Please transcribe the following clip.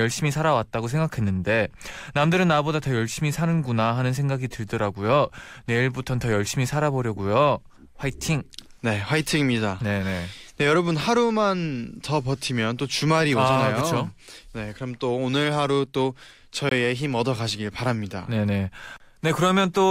열심히 살아왔다고 생각했는데 남들은 나보다 더 열심히 사는구나 하는 생각이 들더라고요. 내일부턴 더 열심히 살아보려고요. 화이팅! 네, 화이팅입니다. 네네. 네. 네, 여러분 하루만 더 버티면 또 주말이 아, 오잖아요. 아, 그렇죠. 네, 그럼 또 오늘 하루 또 저희의 힘 얻어 가시길 바랍니다. 네네. 네. 네, 그러면 또